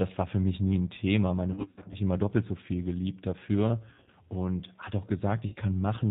das war für mich nie ein Thema. Meine Mutter hat mich immer doppelt so viel geliebt dafür und hat auch gesagt, ich kann machen,